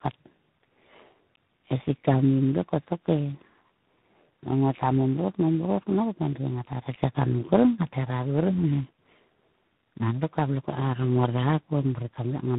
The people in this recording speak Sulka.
kat esik kam im dok e. To ngota momrot. momrot knop. Endri ngata havei kam grung. ngat hera grung, ngat hera grung he. Nang dok koa vle kuon kaeharom o reha kuon mrek kamlengama